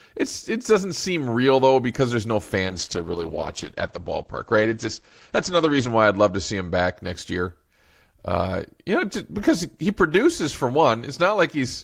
It's it doesn't seem real though because there's no fans to really watch it at the ballpark, right? It's just that's another reason why I'd love to see him back next year. Uh, you know, because he produces for one. It's not like he's